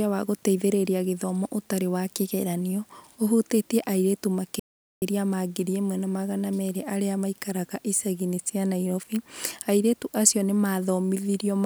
wa gũteithĩrĩria gĩthomo ũtarĩ wa kĩgeranio, ũhutĩtie airĩtu makĩria ma 1,200 arĩa maikaraga icagi-inĩ igĩrĩ cia Nairobi, airĩtu acio nĩ maathomithirio